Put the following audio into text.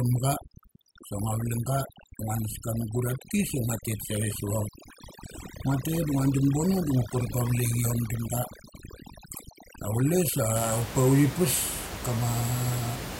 ma cha. Sang ngu valung ga sa ngua nuska muguratki sa ngua tet sa ve sava vet. Nguatet da ngua dun bono da ngu kur guavlekiom damga. Achule sa upe uthi pes kama